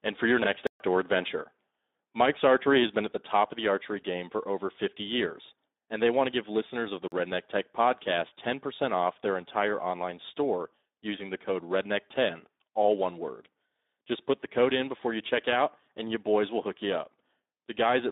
and for your next outdoor adventure. Mike's Archery has been at the top of the archery game for over 50 years, and they want to give listeners of the Redneck Tech Podcast 10% off their entire online store using the code REDNECK10, all one word. Just put the code in before you check out, and your boys will hook you up. The guys at